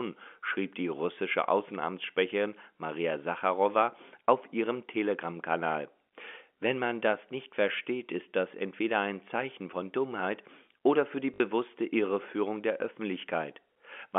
schrieb die russische Außenamtssprecherin Maria Sacharowa auf ihrem Telegram-Kanal. Wenn man das nicht versteht, ist das entweder ein Zeichen von Dummheit oder für die bewusste Irreführung der Öffentlichkeit